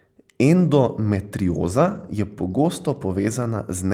Endometrioza je pogosto povezana z